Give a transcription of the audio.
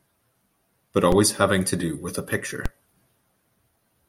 but always having to do with a picture.